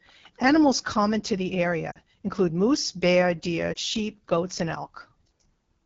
Animals common to the area include moose, bear, deer, sheep, goats and elk.